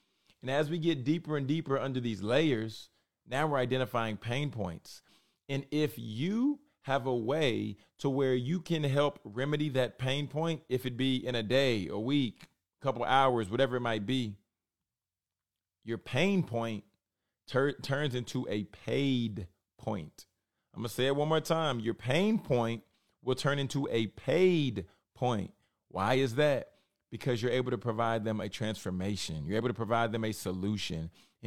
And as we get deeper and deeper under these layers, now we're identifying pain points. And if you have a way to where you can help remedy that pain point, if it be in a day, a week, a couple hours, whatever it might be, your pain point turns into a paid point. I'm going to say it one more time. Your pain point will turn into a paid point. Why is that? Because you're able to provide them a transformation, you're able to provide them a solution.